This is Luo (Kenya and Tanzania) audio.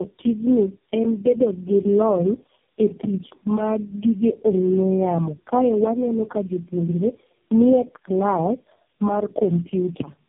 tijni en bedo gi lony e tich mag gige ong'we yamo. Kae waneno ka jopuonjre nie klas mar komputa.